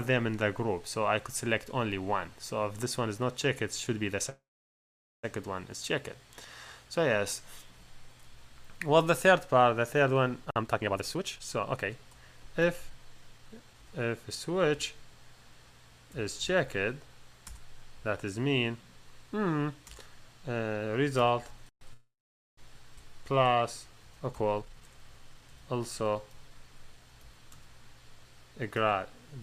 them in the group so I could select only one so if this one is not checked it should be the second one is checked so yes well the third part the third one i'm talking about the switch so okay if if a switch is checked that is mean mm, uh, result plus call. also a grad